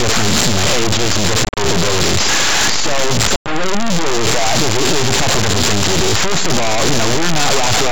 different, you know, ages and different capabilities. So uh, way we deal with that is a, there's a couple different things we do. First of all, you know, we're not Rockwell,